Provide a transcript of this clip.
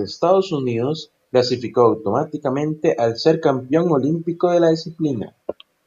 Estados Unidos clasificó automáticamente al ser campeón olímpico de la disciplina.